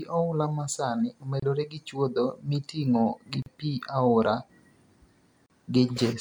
oula ma sani omedore gi chuodho miting'o gi pi aora Ganges.